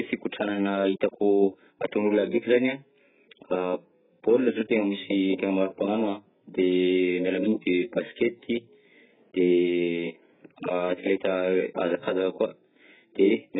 fikontranana hitako ataon'olona ndreky zany an, a baolina zao tegna misy tegna maro mpagnano an de miala amin'iny de basikety, de atleta hazakazaka koa, de